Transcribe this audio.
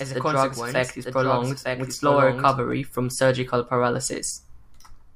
As a consequence, the drug's effect is prolonged, with slower recovery from surgical paralysis.